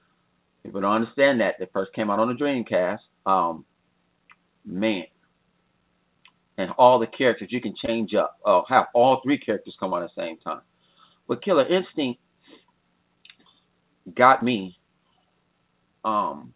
People don't understand that. It first came out on the Dreamcast. Um, man. And all the characters you can change up. Oh, have all three characters come on at the same time. But Killer Instinct got me. Um,